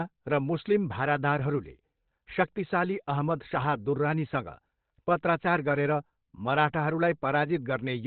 र मुस्लिम भारादारहरूले शक्तिशाली अहमद शाह दुर्रानीसँग पत्राचार गरेर मराठाहरूलाई पराजित गर्ने